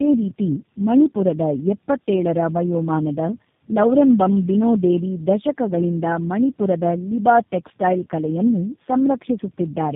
ಇದೇ ರೀತಿ ಮಣಿಪುರದ ೭೭ ರ ವಯೋಮಾನದ ಲೌರೆಂಬಮ್ ಬಿನೊದೇವಿ ದಶಕಗಳಿಂದ ಮಣಿಪುರದ ಲಿಬಾ ಟೆಕ್ಸಟೈಲ್ ಕಲೆಯನ್ನು ಸಂರಕ್ಷಿಸುತ್ತಿದ್ದಾರೆ.